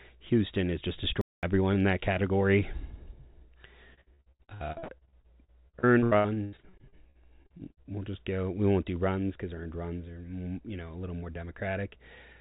Houston is just destroying everyone in that category. Uh, earned runs. We'll just go. We won't do runs because earned runs are, you know, a little more democratic.